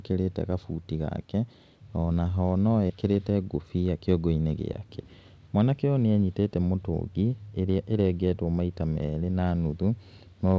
ekĩrĩte gabuti gake, ona ho no ekĩrĩte ngũbia kĩongo-inĩ gĩake, mwanake ũyũ nĩ anyitĩte mũtũngi íĩaĩ ĩrengetwo maita merĩ na nuthu, no